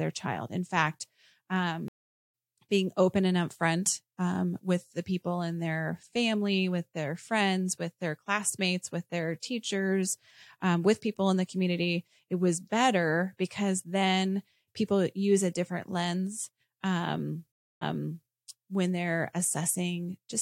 their child in fact um, being open and upfront um, with the people in their family, with their friends, with their classmates, with their teachers, um, with people in the community, it was better because then people use a different lens um, when they're assessing